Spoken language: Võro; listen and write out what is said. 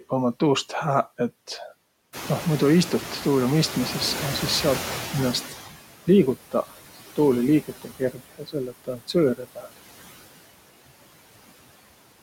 ummaq tuust hääq, et, noh, muid istut, tuul um istmisõs, a sis saat hinnäst liigutaq, saat tuuli liigutaq kergehe, selle et taa um tsõõrõ pääl, ei kraabiq põrmandut ärq.